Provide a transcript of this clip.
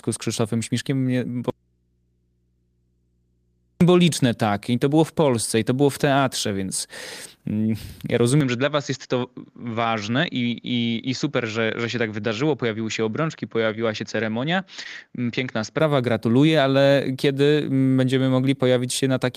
z Krzysztofem Śmiszkiem symboliczne tak, i to było w Polsce, i to było w teatrze, więc mm, ja rozumiem, że dla was jest to ważne i, i, i super, że, że się tak wydarzyło. Pojawiły się obrączki, pojawiła się ceremonia. Mm, piękna sprawa, gratuluję, ale kiedy mm, będziemy mogli pojawić się na takim